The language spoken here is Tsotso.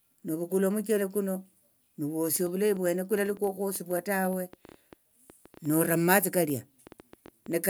novukula omuchele kuno nuwosia ovulayi vwene kulali kwokhwosivwa tawe nora mumatsi kalia